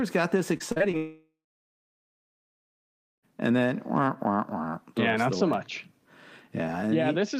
got this exciting And then, wah, wah, wah, yeah, not so way. much. Yeah. Yeah. He, this is